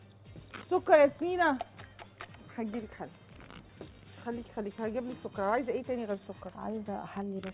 سكر يا سمينه هجيلك حل خليك خليك هجيب لك سكر عايزه ايه تاني غير السكر عايزه احلي بس